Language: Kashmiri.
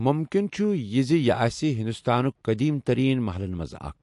مُمکِن چھُ زِ یہِ آسہِ ہندوستانٕک قٔدیٖم تریٖن محلَن منٛز اکھ۔